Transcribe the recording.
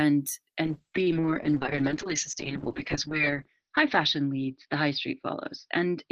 and and be more environmentally sustainable because where high fashion leads, the high street follows. And